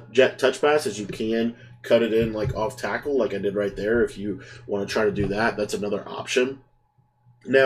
jet touch pass is you can cut it in like off tackle, like I did right there. If you want to try to do that, that's another option.